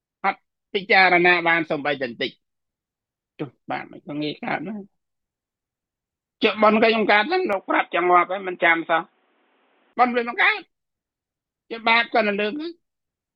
អត់ពិចារណាបានសំបីតន្តិចចុះបាទមិនក៏ងាយកើតណាចុះប៉ុនក៏ខ្ញុំកើតហ្នឹងលោកប្រាប់ចង្អប់ហើយមិនចាំសោះប៉ុនវាមិនកើតចុះបាបក៏នៅលើហ្នឹង